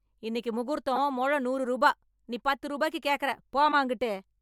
இன்னைக்கு முகூர்த்தம் முழம் நூறு ரூபா, நீ பத்து ரூபாக்கு கேட்கற போம்மா அங்கிட்டு.